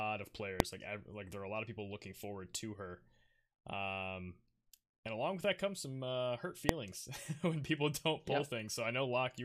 of players. Like like there are a lot of people looking forward to her. Um, and along with that comes some uh, hurt feelings when people don't pull yep. things. So I know Locke, you